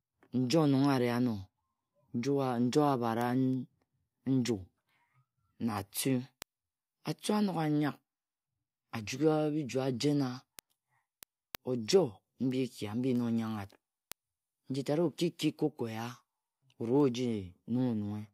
Njo nong a ri ano, n njo a bhara nju na atu. Atu a nog anyag a juga biju a jena ojo mbi ekia mbi na o nyangha wut. Njitat o ki ki koko e ya o rua o ji nungh orunghe,